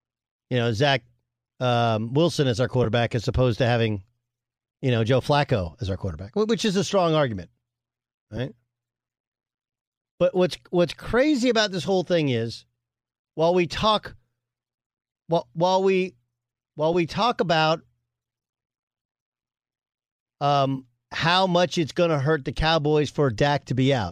you know, Zach um, Wilson as our quarterback as opposed to having you know, Joe Flacco as our quarterback, which is a strong argument, right? But what's what's crazy about this whole thing is, while we talk, while while we while we talk about um, how much it's going to hurt the Cowboys for Dak to be out,